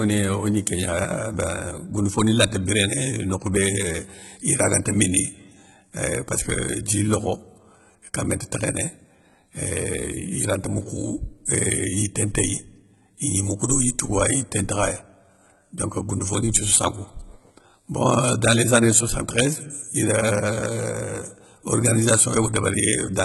foni ogni kégna, ébein gounde foni lanta biréné, nokhou bé iraganta mini, éuuh passkeu dji lokho kamé nte tékhéné, éuuh iranta mokhou éuuh yité ntéyi igni moukhou do yitou kou wa, yité ntakha ya, donc gounde fofoni nthioussou sankou. Bon dans les zané soixante ntréze ideuuuhorganization yogo débéri dans